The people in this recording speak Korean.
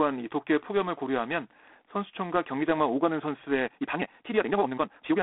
이 도쿄의 폭염을 고려하면 선수촌과 경기장만 오가는 선수들의 이 방에 TV와 냉장고가 없는 건 지옥이나